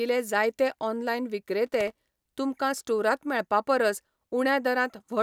जायते ऑनलायन विक्रेते, तुमकां स्टोरांत मेळपा परस उण्या दरांत व्हड